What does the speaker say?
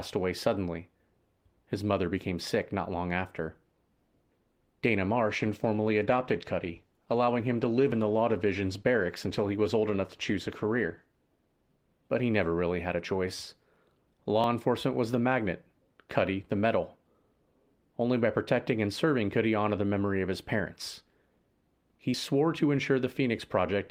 away suddenly. His mother became sick not long after. Dana Marsh informally adopted Cuddy, allowing him to live in the law division's barracks until he was old enough to choose a career but he never really had a choice. Law enforcement was the magnet, Cuddy the metal. Only by protecting and serving could he honor the memory of his parents. He swore to ensure the Phoenix Project